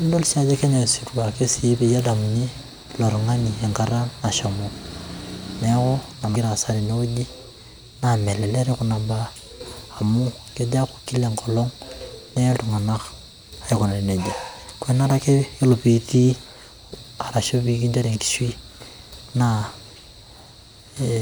nidol sii ajo kenyae osirua peyie edamuni ilo tungani tenkata nashomo. Niaku enagira aasa tene wueji naa melelek doi kuna baa amu kejo aaku kila enkolong, neye iltunganak aikunari nejia. Kenare ake ore piinchu arashu pee kinchiru enkishu naa